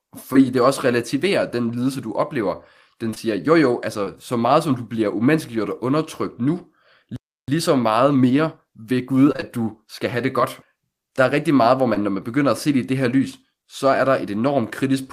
Fordi det også relativerer den lidelse, du oplever. Den siger, jo jo, altså så meget som du bliver umenneskeliggjort og undertrykt nu, lige så meget mere ved Gud, at du skal have det godt. Der er rigtig meget, hvor man, når man begynder at se det i det her lys, så er der et enormt kritisk